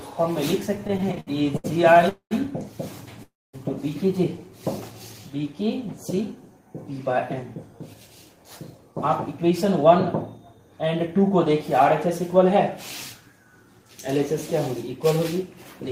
उस फॉर्म में लिख सकते हैं ए J I into B K J B K J B by N आप इक्वेशन वन एंड टू को देखिए आर एच एस इक्वल है एल एच एस क्या होगी इक्वल होगी